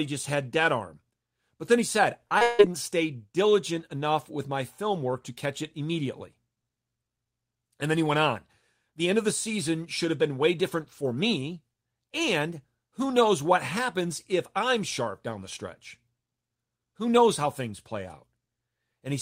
he just had dead arm. But then he said, I didn't stay diligent enough with my film work to catch it immediately. And then he went on. The end of the season should have been way different for me, and who knows what happens if I'm sharp down the stretch? Who knows how things play out? And he